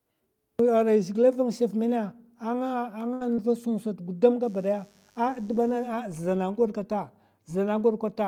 arai zhègilè vang shèf mèna a nga a nga ndzo sung gudam gabadaya a dba nan zana gwad kata, zana gwad kata